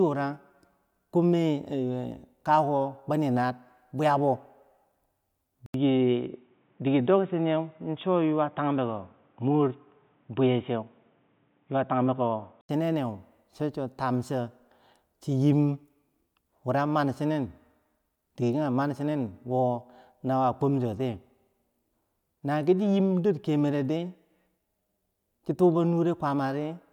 wura kakuko kwini nar, cho bwiyabau, dike dokcho nyeu, cho yuwa tabbacheko cho bwiyabau tamcho, wora man chinen, nawo kwomchotiye, naki, choyim dor kemerte di chei tube nure kwaaman,